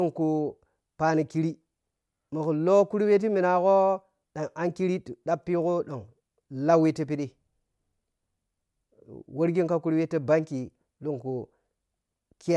lunku phani kiri moku lakurveti minagho ɗan ankiri ɗappigho lawɛ ti phiɗi worghin ka kurbe ti banki lunku